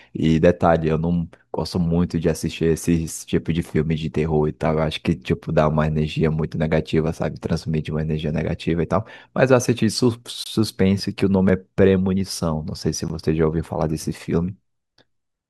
E detalhe, eu não gosto muito de assistir esse tipo de filme de terror e tal. Eu acho que, tipo, dá uma energia muito negativa, sabe? Transmite uma energia negativa e tal. Mas eu assisti sus- suspense, que o nome é Premonição. Não sei se você já ouviu falar desse filme.